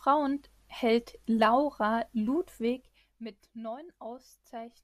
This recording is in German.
Frauen hält Laura Ludwig mit neun Auszeichnungen